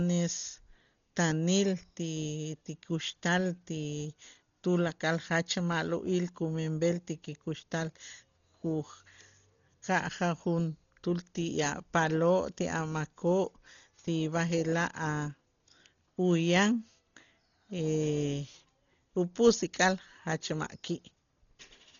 manes taanil ti- ti kuxtal ti tulakal jach ma'lo'il kumenb'el ti kikuxtal uj ka' jaj juntuul ti a' paaloo' ti a' makoo' ti b'aje'laj a' uyaan upusik'al jach ma'ki'.